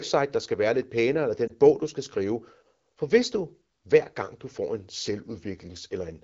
website, der skal være lidt pænere, eller den bog, du skal skrive. For hvis du hver gang du får en selvudviklings- eller en